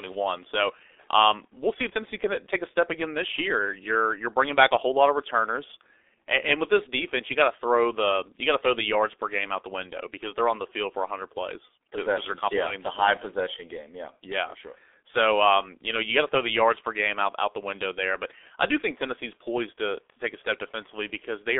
2021. So um, we'll see if Tennessee can take a step again this year. You're you're bringing back a whole lot of returners, and, mm-hmm. and with this defense, you got to throw the you got to throw the yards per game out the window because they're on the field for 100 plays. Possession, yeah, it's a high possession game. Yeah, yeah, sure. So um, you know you got to throw the yards per game out out the window there, but I do think Tennessee's poised to to take a step defensively because they